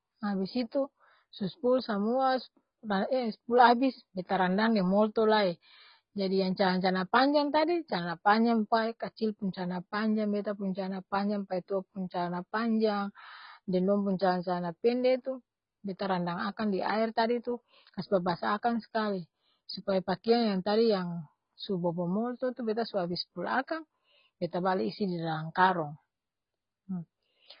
Habis itu, su spul samua, su ba'e spul abis beta randang deng molto lai, jadi yang cala-cal'na panjang tadi! Calana panjang pae kacil pung calna panjang, beta pung calna panjang, paitua pung calana panjang, deng dong pung cal-calana pende itu, beta randang akang di aer tadi tu, kas babasa akang s'kali, supaya pakeang yang tadi yang su bo-bou molto tu beta su abis spul akang, beta bale isi di dalang karong!